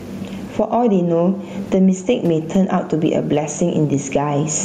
for all they know the mistake may turn out to be a blessing in disguise